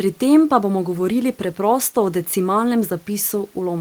Pri tem pa bomo govorili preprosto o decimalnem zapisu